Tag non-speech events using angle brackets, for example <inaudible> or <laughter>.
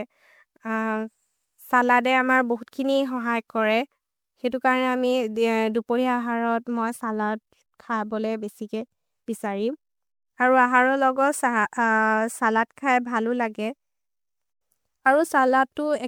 <hesitation> सलदे अमर् बहुत् किनि होहै कोरे, हेतु कर्ने अमि दुपोरिअ आहर लोगत् मा सलद् खय बोले बेसि बिसरिम्। अरो आहर लोगत् <hesitation> सलद् खय भलो लगे, अरो सलद् तु